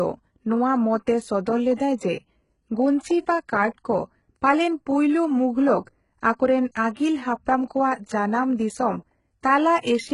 ᱫᱚ ᱱᱚᱣᱟ ᱢᱚᱛ ᱮ ᱥᱚᱫᱚᱨ ᱞᱮᱫᱟᱭ ᱡᱮ ᱜᱚᱧᱡᱤᱯᱷᱟ ᱠᱟᱨᱰᱠᱚ ᱯᱟᱞᱮᱱ ᱯᱩᱭᱞᱩ ᱢᱩᱜᱷᱚᱞᱠᱚ ᱟᱠᱚᱨᱮᱱ ᱟᱹᱜᱤᱞ ᱦᱟᱯᱲᱟᱢ ᱠᱚᱣᱟᱜ ᱡᱟᱱᱟᱢ ᱫᱤᱥᱚᱢ ᱛᱟᱞᱟ ᱮᱥᱤᱭᱟᱹ